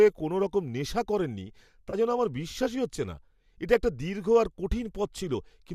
কোনওরকম নেশা করেননি, তা যেন আমার বিশ্বাসই হচ্ছে না! এটা একটা দীর্ঘ আর কঠিন পথ ছিল, কিন্তু